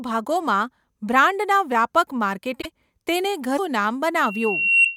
ભાગોમાં બ્રાન્ડના વ્યાપક માર્કેટિંગે તેને ઘરગથ્થુ નામ બનાવ્યું.